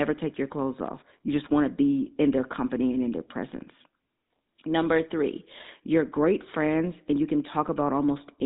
never take your clothes off. You just want to be in their company and in their presence. Number three, you're great friends and you can talk about almost